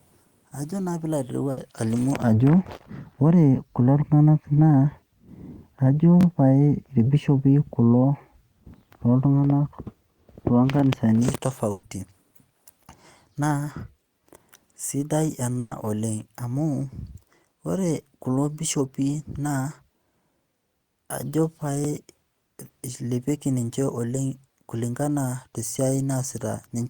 Ajo naa piilo aitereu alimu ajo ore kulo tung'anak naa kajo pae irbishopi kulo, loltung'anak lonkanisani tofauti. Naa sidai ena oleng amu ore kulo bishopi naa ajo pae ilepieki ninche oleng kulingana te siai naasita ninche.